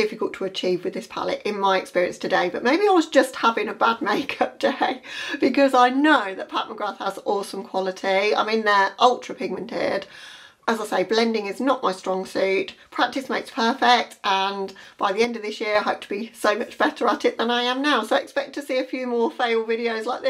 difficult to achieve with this palette in my experience today but maybe I was just having a bad makeup day because I know that Pat McGrath has awesome quality I mean they're ultra pigmented as I say blending is not my strong suit practice makes perfect and by the end of this year I hope to be so much better at it than I am now so expect to see a few more fail videos like